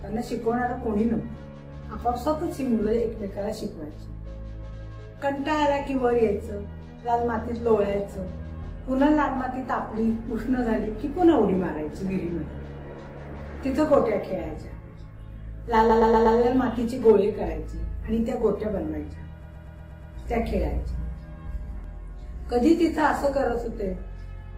त्यांना शिकवणारा कोणी नव्हतं आपापसातच ही मुलं एकमेकाला शिकवायची कंटा आला की वर यायचं लाल मातीत लोळायचं पुन्हा लाल माती तापली उष्ण झाली की पुन्हा उडी मारायची विहिरीमध्ये तिथं गोट्या खेळायच्या लाल लाल मातीची गोळे करायची आणि त्या गोट्या बनवायच्या त्या खेळायच्या कधी तिथं असं करत होते